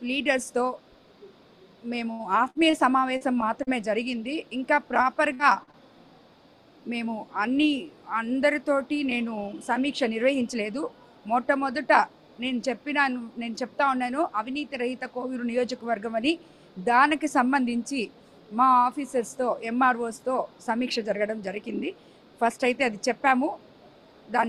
లీడర్స్తో మేము ఆత్మీయ సమావేశం మాత్రమే జరిగింది ఇంకా ప్రాపర్గా మేము అన్ని అందరితోటి నేను సమీక్ష నిర్వహించలేదు మొట్టమొదట నేను చెప్పినాను నేను చెప్తా ఉన్నాను అవినీతి రహిత కోవిడ్ నియోజకవర్గం అని దానికి సంబంధించి మా ఆఫీసర్స్తో ఎంఆర్ఓస్తో సమీక్ష జరగడం జరిగింది ఫస్ట్ అయితే అది చెప్పాము దాన్ని